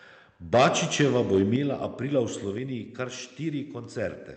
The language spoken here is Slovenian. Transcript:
Bačićeva bo imela aprila v Sloveniji kar štiri koncerte.